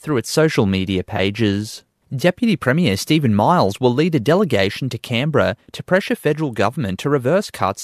through its social media pages. Deputy Premier Stephen Miles will lead a delegation to Canberra to pressure federal government to reverse cuts